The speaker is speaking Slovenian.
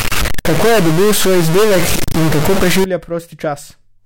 Kako je dobil svoj vzdevek in kako preživlja prosti čas?